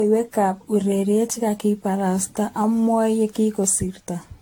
ab ureriet chekakibitishan amwoywek yekisirto.